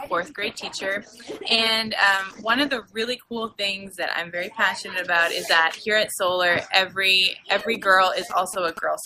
a fourth grade teacher, and um, one of the really cool things that I'm very passionate about is that here at Solar, every every girl is also a Girl